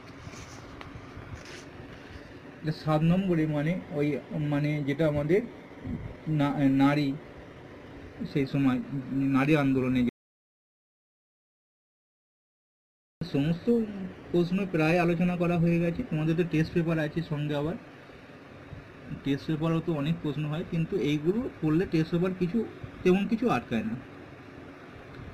সাত নম্বরে মানে ওই মানে যেটা আমাদের নারী সেই সময় নারী আন্দোলনে সমস্ত প্রশ্ন প্রায় আলোচনা করা হয়ে গেছে তোমাদের তো টেস্ট পেপার আছে সঙ্গে আবার টেস্ট পেপারও তো অনেক প্রশ্ন হয় কিন্তু এইগুলো পড়লে টেস্ট পেপার কিছু তেমন কিছু আটকায় না